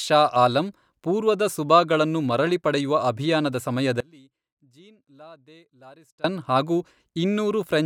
ಷಾ ಆಲಂ, ಪೂರ್ವದ ಸುಬಾಗಳನ್ನು ಮರಳಿ ಪಡೆಯುವ ಅಭಿಯಾನದ ಸಮಯದಲ್ಲಿ ಹಾಗು ಇನ್ನೂರು